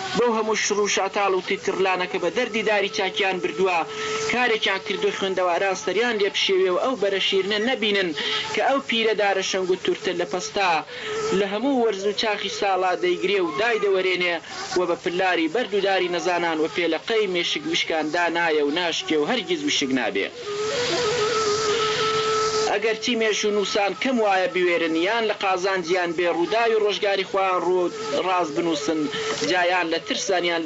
بۆ هەموو شڕوش ئاتاڵ و تیترلانەکە بە دەردی داری چاکیان بردووە کارێکیان کردو خوێندەواران سەریان لێپشێوێ و ئەو بەرەشیرنە نەبینن کە ئەو پیرەدارە شەنگ و تورتە لە پەستا لە هەموو وەرز و چاخی ساڵا دەیگرێ و دای دەوەرێنێ و بە پلاری بەردوداری نەزانان و پێلەقەی مێشک وشکاندا نایە و ناشکێ و هەرگیز وشک نابێ. ئەگەرچی مێش و نووسان کەم وایە بوێرن یان لە قازان جیان بێ ڕووداوی ڕۆژگاری خوان ڕوو ڕاز بنووسن جایان لە ترسانیان